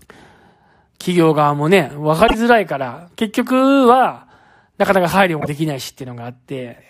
企業側もね、分かりづらいから、結局は、なかなか配慮もできないしっていうのがあって、やっ